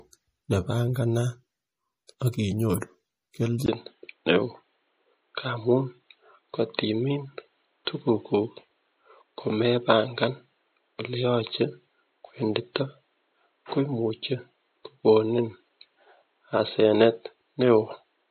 nepanganat akinyoru keljin neo agamun kotimin tukuk kuk komepanga oleyoche kowendito ko imuche kokonin asenet neo